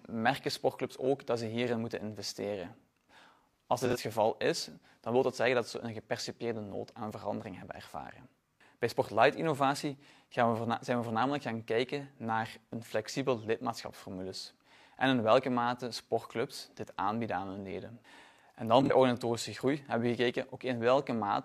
merken sportclubs ook dat ze hierin moeten investeren? Als dit het geval is, dan wil dat zeggen dat ze een gepercipieerde nood aan verandering hebben ervaren. Bij Sportlight Innovatie gaan we zijn we voornamelijk gaan kijken naar een flexibel lidmaatschapsformules en in welke mate sportclubs dit aanbieden aan hun leden. En dan bij organisatorische groei hebben we gekeken ook in welke mate